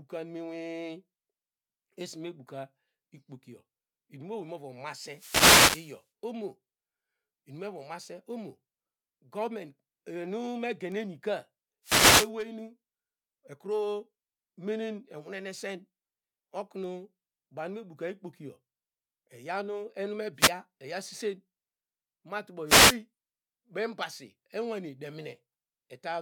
ebukam onu inwi i esime buka ikpokiyo inun me owey mova mase iyo omo inum vo mase omo gome enume genenika iyor ewey nu ekru menen enowinemen okru banu me buka ikpokiyo eyaw nu me bia eyaw sisen matubo ewey nu enu me bia eyaw sisen matubo oway enbosi edemine eta